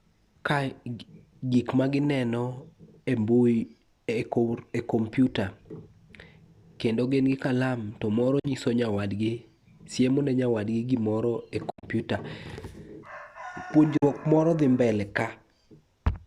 kae gikma gineno e mbui e kompiuta, kendo gin gi kalam to moro nyiso nyawadgi siemo ne nyawadgi gimoro e kompiuta. Puonjruok moro dhi mbele ka.